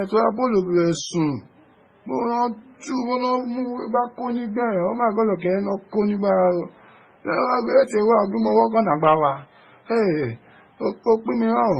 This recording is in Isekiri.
to wa ba ono bren sun biri wo no mi yun we gba koni gbe ren o ma gin onokeren re no koni gba ra ro eete wa o wa gin mo wino gona gba wa e o kpin mi ren o